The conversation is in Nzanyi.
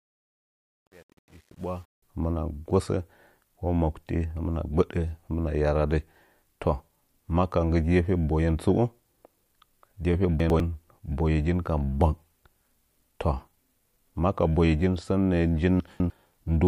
nggɨryadf in shiɓwa hɨmna nggosə ma mauktɨ hɨmna gbəɗə hɨmna yanadɨ toh ma ka nggi gefe boyen fbuh gefe boyen boyegin kam bwang toh maka boyegin sən nə'ə njin